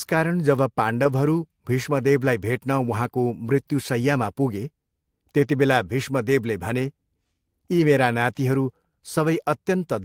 त्यसकारण जब पाण्डवहरू भीष्मदेवलाई भेट्न उहाँको मृत्युशैय्यामा पुगे त्यतिबेला भीष्मदेवले भने, यी मेरा नातिहरू सबै अत्यन्त